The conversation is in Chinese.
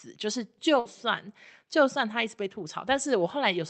子。就是，就算就算她一直被吐槽，但是我后来有时